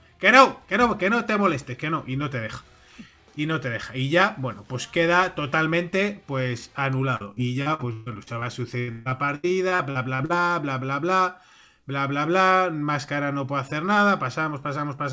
que no, que no, que no te molestes, que no, y no te deja. Y no te deja. Y ya, bueno, pues queda totalmente, pues, anulado. Y ya, pues bueno, se va sucediendo la partida, bla, bla, bla, bla, bla, bla bla, bla, bla, máscara no puedo hacer nada, pasamos, pasamos,